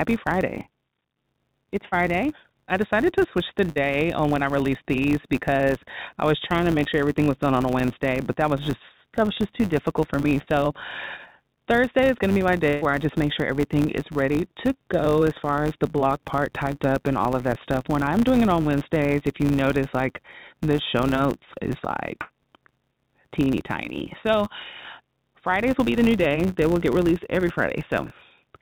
happy Friday. It's Friday. I decided to switch the day on when I released these because I was trying to make sure everything was done on a Wednesday, but that was just that was just too difficult for me. So Thursday is going to be my day where I just make sure everything is ready to go as far as the blog part typed up and all of that stuff. When I'm doing it on Wednesdays, if you notice, like the show notes is like teeny tiny. So Fridays will be the new day. They will get released every Friday. So